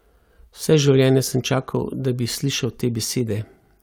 Vse življenje sem čakal, da bi slišal te besede.